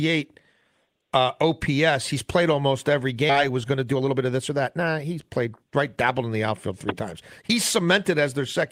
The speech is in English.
uh, OPS. He's played almost every game. guy who was going to do a little bit of this or that. Nah, he's played right, dabbled in the outfield three times. He's cemented as their second